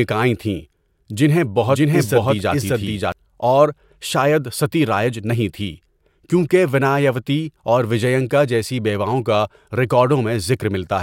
گنیکائیں تھیں جنہیں بہت عزت دی جاتی تھی، اور شاید ستی رائج نہیں تھی کیونکہ ونایاوتی اور وجینکا جیسی بیواؤں کا ریکارڈوں میں ذکر ملتا